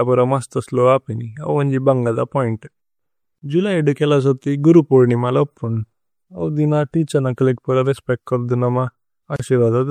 ലബുര മസ്തു സ്ലോവ് അപ്പിനി। അവു ഉന്ജി ബന്ഗദ പോഇന്തു ജുലൈദു കേലസതി ഗുരു। പുര്നി മല അപ്പുന്ദു അവു ദിന തേഅഛേര്ന കേലേകു। പുര രേസ്പേച്ത് കോര്ദി നമ അസിവദ